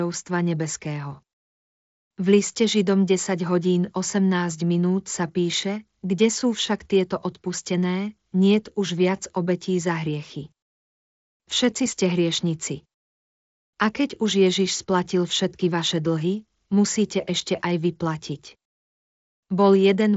kráľovstva nebeského. V liste Židom 10 hodín 18 minút sa píše, kde sú však tieto odpustené, niet už viac obetí za hriechy. Všetci ste hriešnici. A keď už Ježiš splatil všetky vaše dlhy, musíte ešte aj vyplatiť. Bol jeden